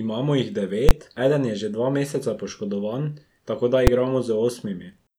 Imamo jih devet, eden je že dva meseca poškodovan, tako da igramo z osmimi.